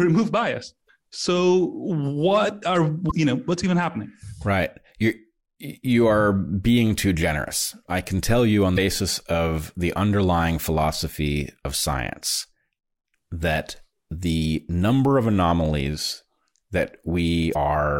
remove bias so what are you know what's even happening? Right. You you are being too generous. I can tell you on basis of the underlying philosophy of science that the number of anomalies that we are